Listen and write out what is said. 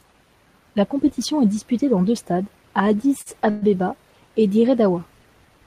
La compétition est disputée dans deux stades, à Addis-Abeba et Dire Dawa.